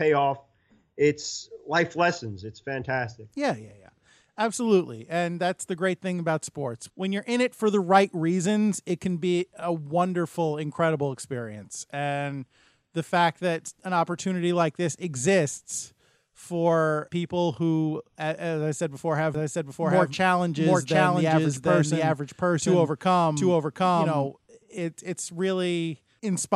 pay off it's life lessons it's fantastic yeah yeah yeah Absolutely. And that's the great thing about sports. When you're in it for the right reasons, it can be a wonderful, incredible experience. And the fact that an opportunity like this exists for people who, as I said before, have more challenges than the average person to overcome, you know, it, it's really